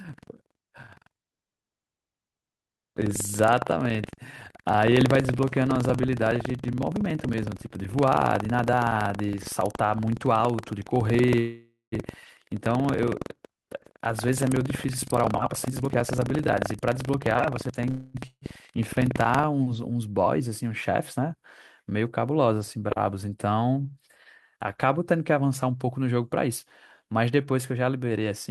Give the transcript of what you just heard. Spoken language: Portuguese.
Exatamente. Aí ele vai desbloqueando as habilidades de, de movimento mesmo, tipo de voar, de nadar, de saltar muito alto, de correr. Então, eu, Às vezes é meio difícil explorar o mapa sem desbloquear essas habilidades. E para desbloquear, você tem que enfrentar uns, uns boys, assim, uns chefes, né? Meio cabulosos, assim, brabos. Então, acabo tendo que avançar um pouco no jogo para isso. Mas depois que eu já liberei, assim,